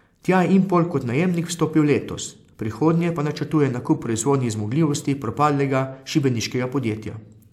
Tja je Impol kot najemnik vstopil letos, v prihodnje pa načrtujejo nakup proizvodnih zmogljivosti propadlega šibeniškega podjetja.